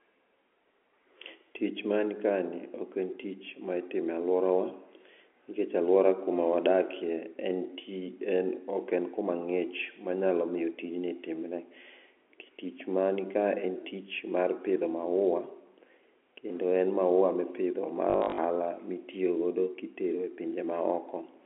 Tich man kae ni oken tich maitimo e aluorawa nikech aluora kuma wadake en ti, oken kuma ngich manyalo miyo tich mani kae timre, tich man kae en tich pidho maua kendo en maua mipidho mar ohala mitiyo godo e tero e pinje maoko.